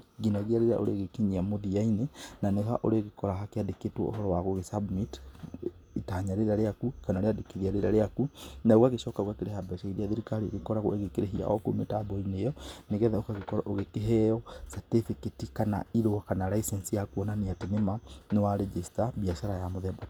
nginyagia rĩrĩa ũrĩgĩkinya mũthia-inĩ na nĩho ũrĩgĩkoraga hakĩandĩkĩtwo ũhoro wa gũgĩ-submit itanya rĩrĩa rĩaku kana rĩandĩkithia rĩrĩa rĩaku na ũgagĩcoka ũgakĩrĩha mbeca ĩrĩa thirikari ĩgĩkoragwo ĩgĩkĩrĩhia o kou mĩtambo-inĩ ĩyo nĩgetha ũgagĩkorwo ũgĩkĩheo certificate kana irũa kana licence ya kuonania atĩ nĩ ma, nĩwarĩnjĩcita biacara ya mũthemba